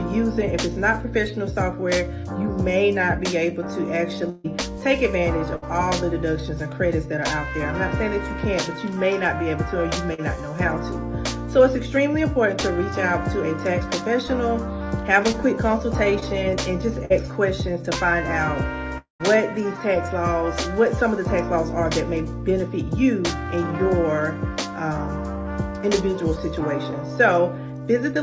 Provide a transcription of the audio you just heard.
using, if it's not professional software, you may not be able to actually take advantage of all the deductions and credits that are out there. I'm not saying that you can't, but you may not be able to or you may not know how to. So it's extremely important to reach out to a tax professional, have a quick consultation, and just ask questions to find out what these tax laws, what some of the tax laws are that may benefit you in your um, individual situation. So Visit the